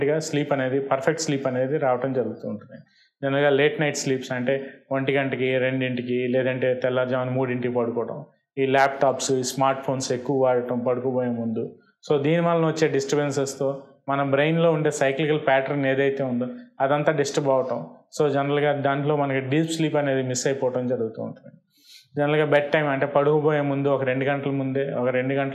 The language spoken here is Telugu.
స్లీప్ అనేది పర్ఫెక్ట్ స్లీప్ అనేది రావడం జరుగుతూ ఉంటుంది జనరల్గా లేట్ నైట్ స్లీప్స్ అంటే ఒంటి గంటకి రెండింటికి లేదంటే తెల్లారుజామున మూడింటికి పడుకోవడం ఈ ల్యాప్టాప్స్ ఈ స్మార్ట్ ఫోన్స్ ఎక్కువ వాడటం పడుకోబోయే ముందు సో దీని వలన వచ్చే డిస్టర్బెన్సెస్తో మన బ్రెయిన్లో ఉండే సైక్లికల్ ప్యాటర్న్ ఏదైతే ఉందో అదంతా డిస్టర్బ్ అవటం సో జనరల్గా దాంట్లో మనకి డీప్ స్లీప్ అనేది మిస్ అయిపోవటం జరుగుతూ ఉంటుంది జనరల్గా బెడ్ టైం అంటే పడుకోబోయే ముందు ఒక రెండు గంటల ముందే ఒక రెండు గంటల